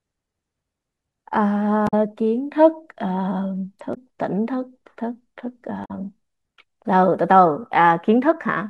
Ờ, kiến thức, ờ, thức tỉnh thức thức thức ờ, từ từ từ à, kiến thức hả